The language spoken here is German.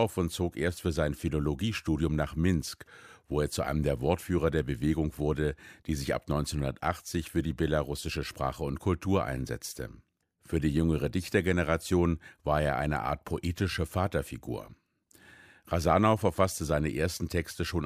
auf und zog erst für sein Philologiestudium nach Minsk, wo er zu einem der Wortführer der Bewegung wurde, die sich ab 1980 für die belarussische Sprache und Kultur einsetzte. Für die jüngere Dichtergeneration war er eine Art poetische Vaterfigur. Rasanau verfasste seine ersten Texte schon